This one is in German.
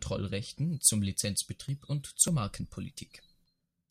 Kontrollrechten, zum Lizenzbetrieb und zur Markenpolitik.